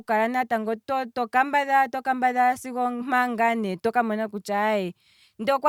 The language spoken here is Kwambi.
kala toka mbadhala, toka mbadhala, sigo ompaa ngaa ne toka mona kutya aye, nde okwali